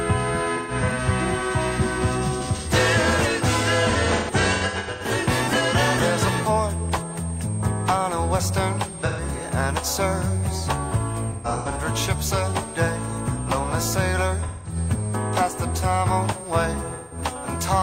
on Western Bay and it serves a hundred ships a day. Lonely sailors pass the time away and talk